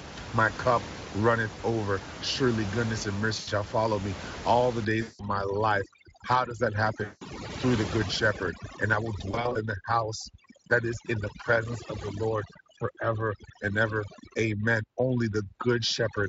My cup runneth over. Surely goodness and mercy shall follow me all the days my life. How does that happen? Through the good shepherd. And I will dwell in the house that is in the presence of the Lord forever and ever. Amen. Only the good shepherd